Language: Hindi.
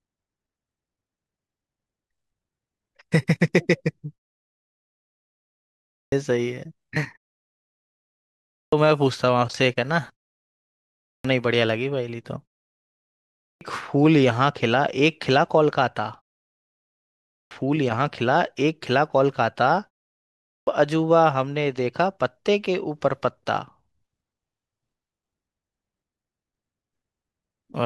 है सही है मैं पूछता हूँ आपसे एक है ना नहीं बढ़िया लगी पहली तो एक फूल यहाँ खिला एक खिला कोलकाता फूल यहाँ खिला एक खिला कोलकाता अजूबा हमने देखा पत्ते के ऊपर पत्ता